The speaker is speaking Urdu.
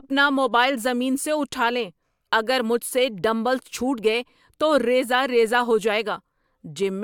اپنا موبائل زمین سے اٹھا لیں، اگر مجھ سے ڈمبلز چھوٹ گئے تو ریزہ ریزہ ہو جائے گا، جم